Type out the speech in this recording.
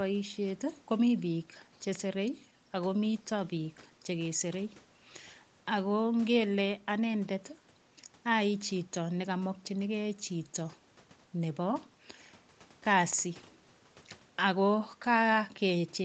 boishet komi biik cheserei ako mito biik chekeserei ako ngele anendet ai chito nekamokchinigei chito nebo Kasi ako kakecheng'wo